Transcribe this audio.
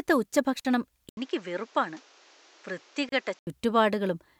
ഉച്ചഭക്ഷണം എനിക്ക് വെറുപ്പാണ്- വൃത്തികെട്ട ചുറ്റുപാടുകളും